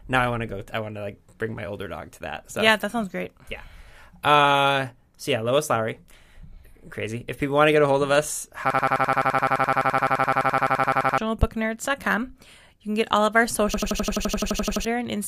now I want to go. I want to like bring my older dog to that. So yeah, that sounds great. Yeah. Uh, so yeah, Lois Lowry, crazy. If people want to get a hold of us, how professionalbooknerds.com. You can get all of our social Twitter and